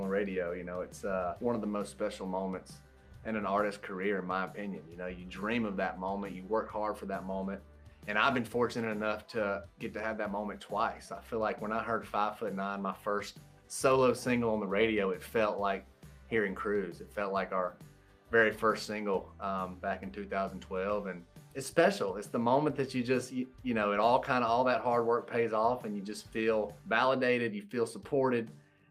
the radio, you know, it's uh, one of the most special moments in an artist's career, in my opinion. You know, you dream of that moment, you work hard for that moment. And I've been fortunate enough to get to have that moment twice. I feel like when I heard Five Foot Nine, my first solo single on the radio, it felt like hearing Cruise. It felt like our very first single um, back in 2012. And it's special. It's the moment that you just, you, you know, it all kind of, all that hard work pays off and you just feel validated, you feel supported.